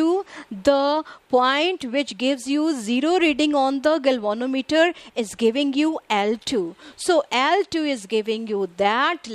the point which gives you zero reading on the galvanometer is giving you L2 so L2 is giving you that